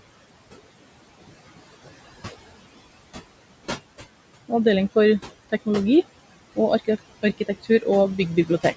Avdeling for teknologi, og arkitekt arkitektur- og byggbiblioteket.